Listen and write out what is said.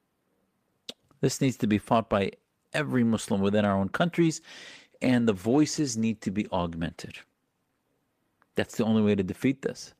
This needs to be fought by every Muslim within our own countries, and the voices need to be augmented. That's the only way to defeat this.